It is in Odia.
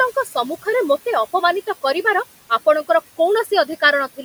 ସମ୍ମୁଖରେ ମୋତେ ଅପମାନିତ କରିବାର ଆପଣଙ୍କର କୌଣସି ଅଧିକାର ନଥିଲା।